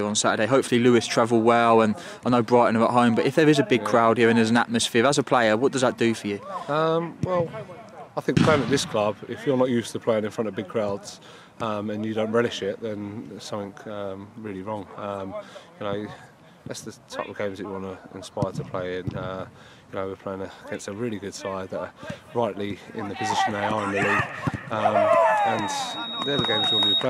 on Saturday, hopefully Lewes travel well, and I know Brighton are at home. But if there is a big crowd here and there's an atmosphere, as a player, what does that do for you? Um, well, I think playing at this club, if you're not used to playing in front of big crowds, um, and you don't relish it, then there's something um, really wrong. Um, you know, that's the type of games that you want to inspire to play in. Uh, you know, we're playing against a really good side that are rightly in the position they are in the league. Um, and they're the games you want to be